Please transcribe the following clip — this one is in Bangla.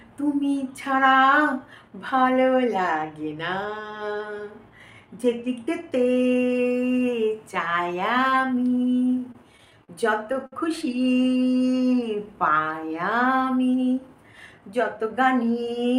তুমি ছাড়া ভালো লাগে না যেদিক দিতে চাই আমি যত খুশি পাই আমি যত গানি